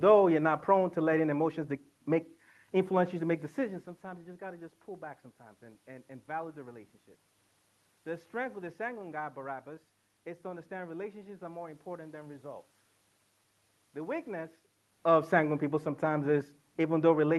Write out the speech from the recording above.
though you're not prone to letting emotions make influence you to make decisions, sometimes you just got to just pull back sometimes and, and, and validate the relationship. The strength with the sanguine guy, Barabbas, is to understand relationships are more important than results. The weakness of sanguine people sometimes is even though